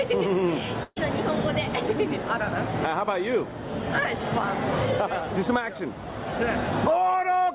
uh, How about you? Uh, it's fun Do some action Mortal